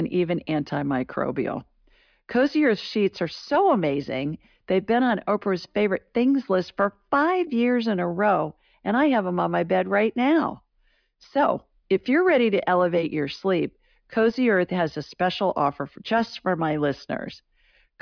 and even antimicrobial. Cozy Earth sheets are so amazing. They've been on Oprah's favorite things list for five years in a row, and I have them on my bed right now. So, if you're ready to elevate your sleep, Cozy Earth has a special offer for just for my listeners.